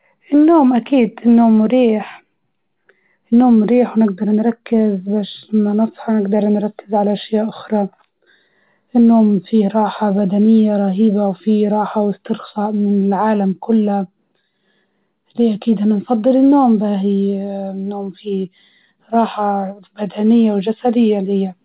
نختار النوم بشنو باش ما نكون مضطرة للأكل، ونوفر وقت وقت الطبخ طيب، ونوفر الفلوس اللي نحط فيهم في الأكل، ونقدرو نركز على مواضيع تانية.